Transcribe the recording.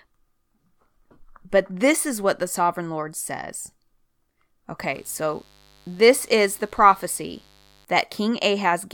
But this is what the sovereign Lord says. Okay, so this is the prophecy that King Ahaz